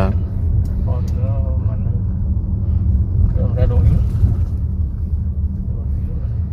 yeah.